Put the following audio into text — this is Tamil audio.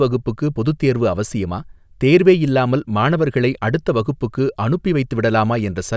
வகுப்புக்கு பொதுத் தேர்வு அவசியமா தேர்வே இல்லாமல் மாணவர்களை அடுத்த வகுப்புக்கு அனுப்பிவைத்துவிடலாமா என்ற